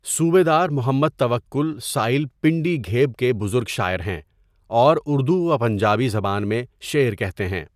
صوبیدارمحمد توکل سائل پنڈی گھیب کے بزرگ شاعر ہیں اور اردو و پنجابی زبان میں شعرکہتے ہیں.